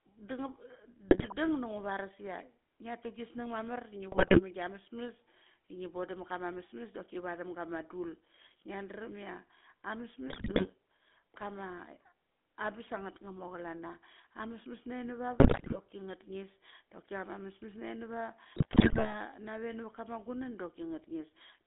da dang do ngu varis ia ngia tu gisnug mamar de ngi voduma ga mesmes doki vathem kama dul. Ngia chream ia a mesmes de kama a bes ia ngeth ngmo klan a a mesmes nae neva vet da ki ngeth nges doki ama mesmes nave neva na ve neveth kama chunen doi ngeth gnes